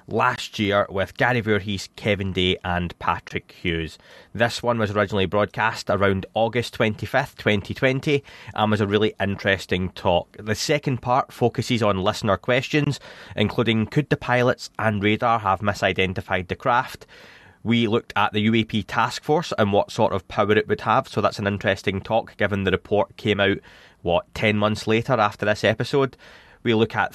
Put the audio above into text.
last year with Gary Voorhis, Kevin Day, and Patrick Hughes. This one was originally broadcast around August 25th, 2020, and was a really interesting talk. The second part focuses on listener questions, including could the pilots and radar have misidentified the craft? we looked at the UAP task force and what sort of power it would have. So that's an interesting talk, given the report came out, what, 10 months later after this episode. We look at